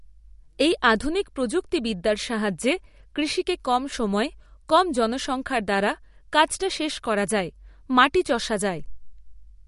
এই আধুনিক প্রযুক্তিবিদ্যার সাহায্যে কৃষিকে কম সময়ে কম জনসংখ্যার দ্বারা কাজটা শেষ করা যায়, মাটি চষা যায়।